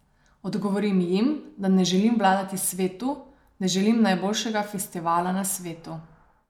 Odgovorim jim, da ne želim vladati svetu, ne želim najboljšega festivala na svetu.